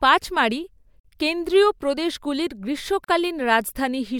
পাচমাড়ি কেন্দ্রীয় প্রদেশগুলির গ্রীষ্মকালীন রাজধানী